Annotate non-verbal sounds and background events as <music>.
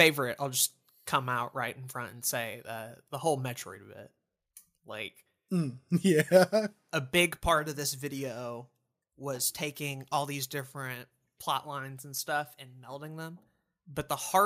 favorite, I'll just come out right in front and say uh, the whole Metroid bit. Like, mm, <laughs> yeah. A big part of this video was taking all these different plot lines and stuff and melding them. But the hardest